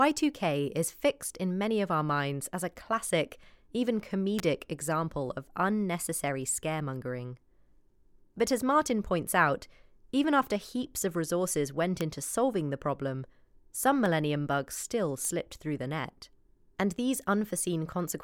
Y2K is fixed in many of our minds as a classic, even comedic example of unnecessary scaremongering. But as Martin points out, even after heaps of resources went into solving the problem, some millennium bugs still slipped through the net. And these unforeseen